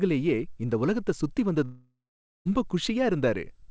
படகுலயே இந்த உலகத்த சுத்தி ரொம்ப குஷியா இருந்தாரு.